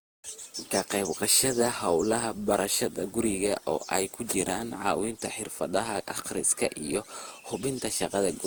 Ka qayb qaadashada hawlaha barashada guriga, oo ay ku jiraan caawinta xirfadaha akhriska iyo hubinta shaqada